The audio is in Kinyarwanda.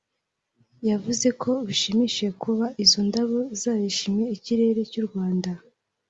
yavuze ko bishimishije kuba izo ndabo zarishimiye ikirere cy’u Rwanda